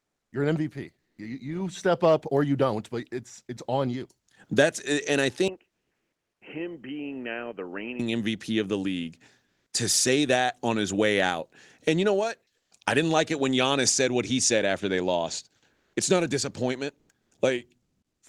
You're an MVP. You, you step up or you don't, but it's it's on you. That's and I think him being now the reigning MVP of the league to say that on his way out. And you know what? I didn't like it when Giannis said what he said after they lost. It's not a disappointment. Like it's